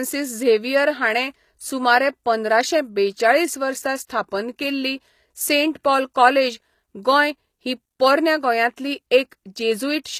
Francis Xavier हाणें सुमार पंदराशें बेचाळीस वर्सा स्थापन केल्ली सेंट पॉल कॉलेज गोंय ही पोरन्या गोंयांतली एक जेजुईट